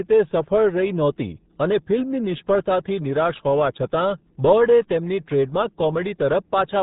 રીતે સફળ રહી નહોતી અને ફિલ્મની નિષ્ફળતાથી નિરાશ હોવા છતાં, બર્ડે તેમની ટ્રેડમાર્ક કોમેડી તરફ પાછા